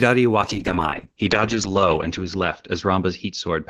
Hidari Waki Gamae. He dodges low and to his left as Ramba's heat sword